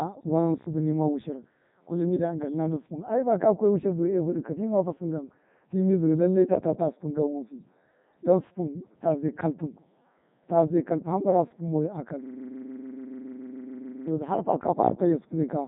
wan sṫbṫ nima wushin kullum mida dṫnya ltṫna ndu sṫpṫn, ai fakwa kuya wushir zdṫhṫ ce vṫdṫ ka fima fa sṫn gan, fi mizdṫhṫ lallai tata taa sṫpum gan wan fi, don sṫpṫn ta zai kalpṫ, hamba ra sṫpṫn moyu a kalpu, watṫ, haka ta sṫpune ku